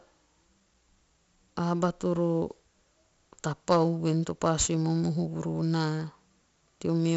aba toro tapau voen to pa si=ue momohu vuru naa teo meho